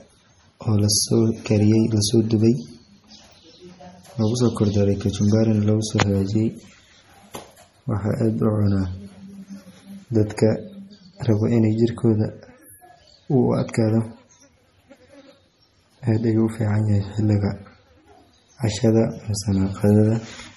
lasokariye lasodube iyo (kachumbari) waxa aad ucuna dadka rawa iney jirkoda uadkado waxay ficantehe xilaga qadad ama cashada